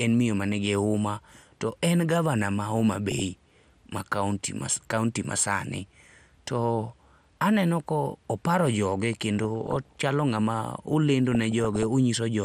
en miyo mani gi huma to en gavana ma Homa Bay ma kaont ma kaonti masani. To aneno ka oparo joge kendo ochalo ng'ama lendo ne joge onyiso